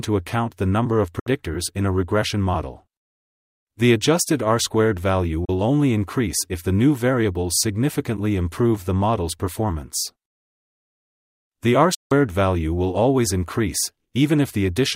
into account the number of predictors in a regression model. The adjusted R-squared value will only increase if the new variables significantly improve the model's performance. The R-squared value will always increase, even if the additional